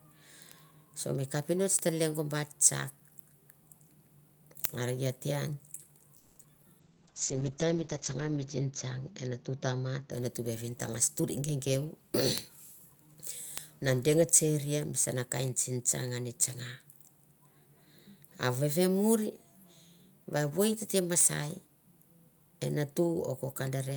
mi kapinots ta bait tsak are i te an simi taim etc tsanga mi tsingtsang e natu ta mat e natu vevin ta ngas tuir e gegeuna na deng tseria mi sana kain tsingtsang an i tsing tsang an i tsanga. a vevemuin va voi tete masai e natu e ko kandere.